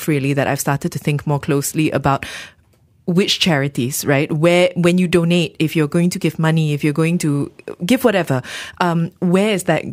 really that I've started to think more closely about which charities, right? Where, when you donate, if you're going to give money, if you're going to give whatever, um, where is that